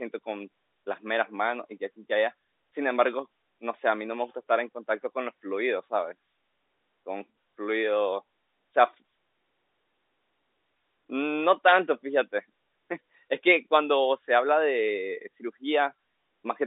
paciente con las meras manos y que aquí y que allá. Sin embargo, no sé, a mí no me gusta estar en contacto con los fluidos, ¿sabes? Con fluidos, o sea, f- no tanto, fíjate. Es que cuando se habla de cirugía, más que